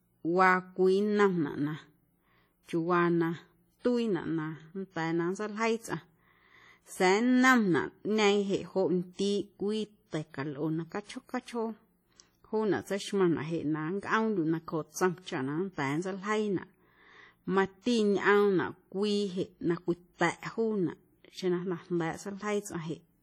waa cwii nnomnaꞌ na chiuwaa na tuiinaꞌ na nnda̱a̱ na nntseiljeii tsꞌaⁿ sa̱a̱ nnomnaꞌñeeⁿ jeꞌ joꞌ ndiiꞌ cwii ta̱ calꞌo na cachjoo cachjoo juunaꞌ tseixmaⁿnaꞌ jeꞌ na nncꞌoomndyuꞌ nacjooꞌ tsom chaꞌ na nnda̱a̱ nntseiljeiinaꞌ mati ñꞌoomnaꞌ cwii jeꞌ na cwita̱ꞌ juunaꞌ xeⁿ na jnda̱ jnda̱a̱ꞌ seiljeii tsꞌaⁿ jeꞌ